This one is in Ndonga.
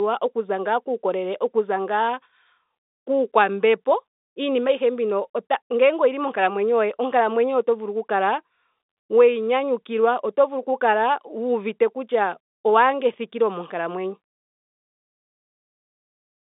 okuza ngaa kuukolele. okuza ngaa kuukwambepo. iinima ayihe mbi ta. ngele oyili monkalamwenyo yoye. onkalamwenyo yoye oto vulu oku kala weyi nyanyukilwa. oto vulu oku kala wuuvite kutya owaadha ethikilo monkalamwenyo.